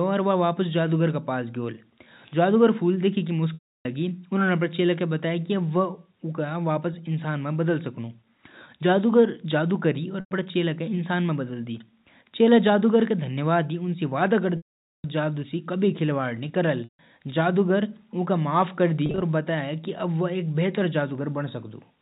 भी।